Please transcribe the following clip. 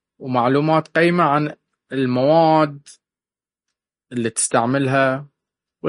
ومعلومات قيمة عن المواد التي تستعملها